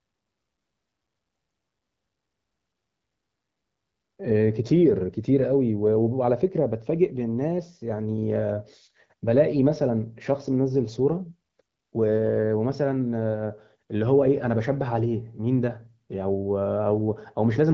آه، كتير كتير قوي و- وعلى فكره بتفاجئ بالناس يعني آه، بلاقي مثلا شخص منزل صورة و... ومثلا آه، اللي هو ايه انا بشبه عليه مين ده او او او مش لازم